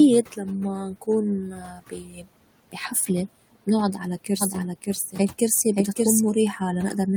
أكيد لمّا نكون بي- بي حفلة ناعُد على كرسي هاي الكرسي بدّا تكون مُريحة لا نأدر